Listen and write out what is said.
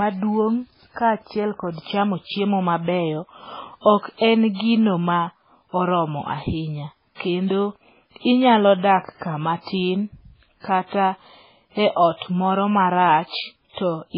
maduong' kaachiel kod chamo mabeyo, ok en gino ma oromo ahinya. Kendo inyalo dak kama tin kata eot moro marach, to